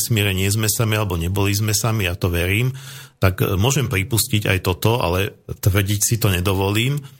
vesmíre nie sme sami alebo neboli sme sami, ja to verím, tak eh, môžem pripustiť aj toto, ale tvrdiť si to nedovolím.